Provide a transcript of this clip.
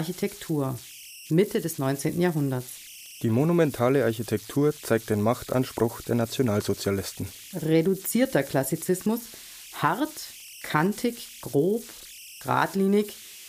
Architektur, Mitte des 19. Jahrhunderts. Die monumentale Architektur zeigt den Machtanspruch der Nationalsozialisten. Reduzierter Klassizismus, hart, kantig, grob, geradlinig,